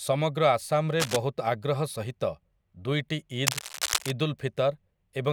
ସମଗ୍ର ଆସାମରେ ବହୁତ ଆଗ୍ରହ ସହିତ ଦୁଇଟି ଇଦ୍‌, ଇଦ୍‌ ଉଲ୍ ଫିତର ଏବଂ